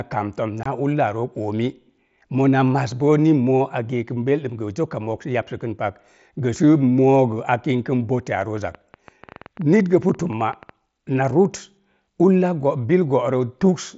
kam tooms naa ullaa rook oomi mona mas boo ni moo a gakən zok a mook sə yabsəkən pak, gə sə moogə a kinkən roo zak. Nit gə pu tuuma, na rut, ulla go bil go'rə tuks